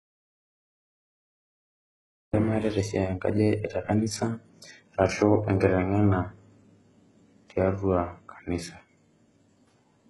esiai enkaji te kanisa, arashu enkiteng'ena tiatua kanisa.